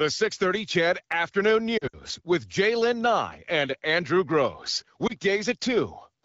The 630 Ched Afternoon News with J'lyn Nye and Andrew Grose. Weekdays at 2